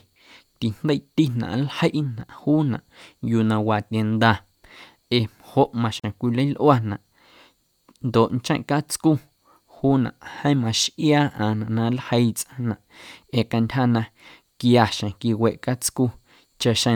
tijndeiꞌtinaꞌ nljeiꞌ juunaꞌ yuu na waa tienda ee joꞌ maxjeⁿ cwilalꞌuanaꞌ ndoꞌ ncheⁿꞌ catscu juunaꞌ jeeⁿ maxꞌiaa ꞌaaⁿnaꞌ na nljeii tsꞌaⁿnaꞌ ee cantyja na quiaxjeⁿ quiweꞌ catscu chaꞌxjeⁿ